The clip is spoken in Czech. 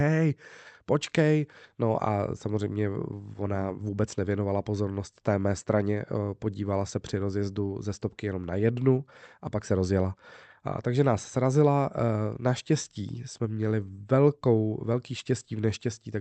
hej, počkej. No a samozřejmě ona vůbec nevěnovala pozornost té mé straně, eh, podívala se při rozjezdu ze stopky jenom na jednu a pak se rozjela. A, takže nás srazila. Eh, naštěstí jsme měli velkou, velký štěstí v neštěstí,